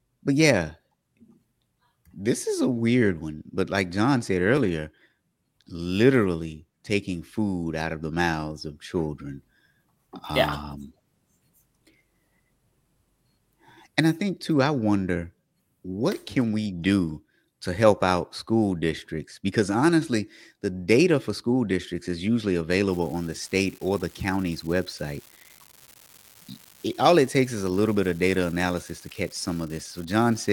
but yeah, this is a weird one, but like John said earlier, literally taking food out of the mouths of children. Yeah. Um, and I think too, I wonder what can we do to help out school districts because honestly, the data for school districts is usually available on the state or the county's website it, all it takes is a little bit of data analysis to catch some of this. So John